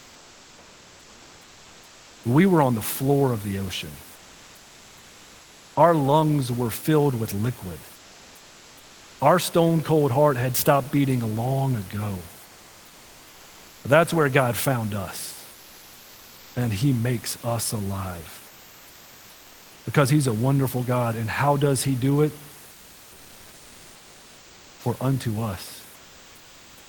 we were on the floor of the ocean, our lungs were filled with liquid. Our stone cold heart had stopped beating long ago. That's where God found us. And He makes us alive. Because He's a wonderful God. And how does He do it? For unto us